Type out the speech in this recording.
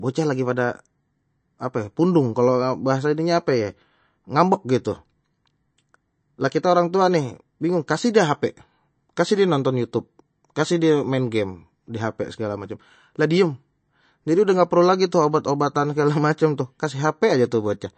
bocah lagi pada ape pundung kalau bahasa ini nya apa ye ngambek gitu, lah kita orang tua nih bingung kasih deh hp kasih die nonton youtube, kasih dia main game di hp segala macem lha diem, jadi dah perlu lagi itu obat-obatan segala macem tuh, kasih hp aja tu bocah